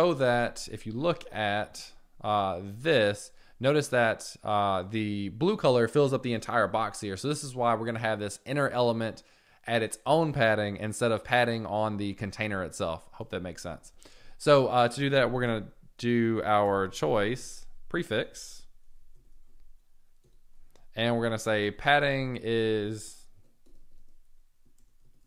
that if you look at uh, this, notice that uh, the blue color fills up the entire box here. So this is why we're gonna have this inner element at its own padding instead of padding on the container itself. Hope that makes sense. So uh, to do that, we're gonna do our choice prefix. And we're going to say padding is